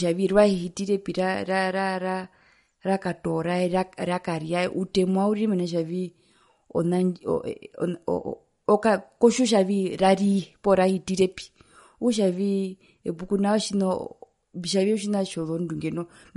kutjavii rahitirepi ra ra rakatoora ae rakaria ae utemwa uriri mena rokutjavii ona ndji o oo oo kotjiwa kutjavii ra rariye poo rahitirepi epuku nao otjina oo mbitjavii otjina tjozondunge noho